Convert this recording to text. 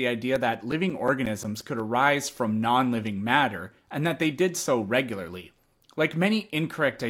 idea that living organisms could arise from non living matter and that they did so regularly. Like many incorrect